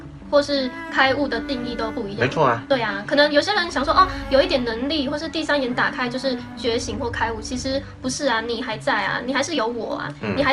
或是开悟的定义都不一样，没错啊，对啊，可能有些人想说哦，有一点能力，或是第三眼打开就是觉醒或开悟，其实不是啊，你还在啊，你还是有我啊，你还